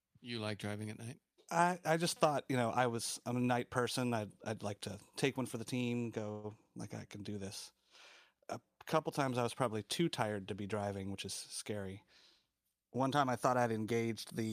You like driving at night? I, I just thought, you know, I was I'm a night person. I'd I'd like to take one for the team. Go like I can do this. A couple times I was probably too tired to be driving, which is scary. One time I thought I'd engaged